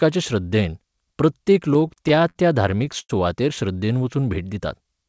श्रद्धेन, प्रत्येक लोक त्या त्या धार्मीक सुवातेर श्रद्धेन वचून भेट दितात.